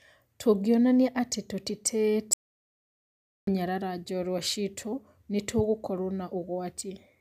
Tũngĩonania atĩ tũtiĩtĩĩte kunyarara njorua ciitũ nĩtũgũkorwo na ũgwati